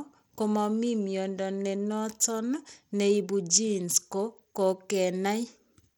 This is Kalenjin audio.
ko mami miondo ne noton ne ibu genes ko kokenai.